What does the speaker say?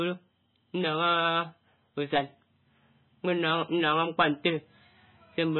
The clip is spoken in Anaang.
nòngò usàn mkpè nòngò mkpò ntèdè sè mbòn